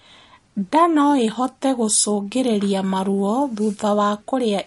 Ndaa noĩhote gũcũngĩrĩrĩa maruo thutha wa kurĩa